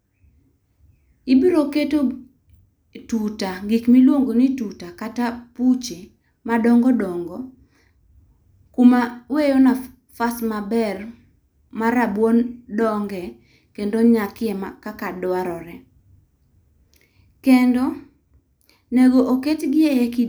ibiro keto tuta, gik miluongoni tuta kata buche madongo dongo kuma weyo nafasi maber ma rabuon dongoe kendo nyakie ma kaka dwarore. Kendo onego ketgi e